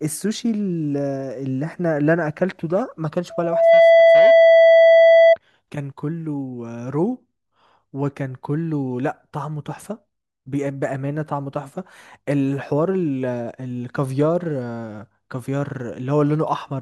السوشي ال- اللي احنا اللي انا اكلته ده ما كانش ولا واحد فيه فرايد كان كله آه، رو وكان كله لا طعمه تحفة بأ- بأمانة طعمه تحفة الحوار ال- الكافيار آه، كافيار اللي هو لونه أحمر